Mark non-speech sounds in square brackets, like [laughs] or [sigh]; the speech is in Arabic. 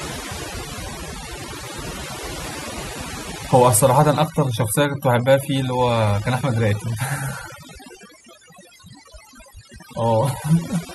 هو صراحة أكتر شخصية كنت بحبها فيه اللي هو كان أحمد راتب [laughs] اه